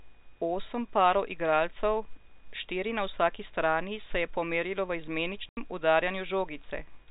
Osem parov igralcev, štiri na vsaki strani, se je pomerilo v izmeničnem udarjanju žogice.